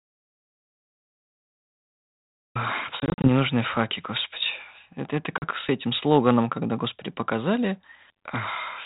Абсолютно ненужные факи, господи. Это, это как с этим слоганом, когда, господи, показали.